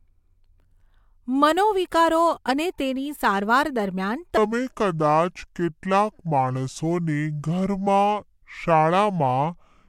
મનોવિકારો અને તેની સારવાર દરમિયાન તમે કદાચ કેટલાક માણસોને ઘરમાં શાળામાં